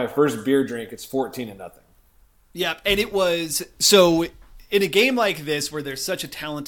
first beer drink, it's 14 to nothing. Yep. And it was so in a game like this where there's such a talent